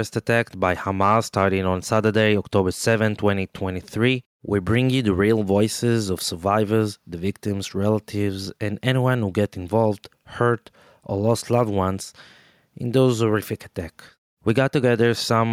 attack by Hamas starting on Saturday, October 7, 2023, we bring you the real voices of survivors, the victims, relatives, and anyone who got involved, hurt, or lost loved ones in those horrific attacks. We got together some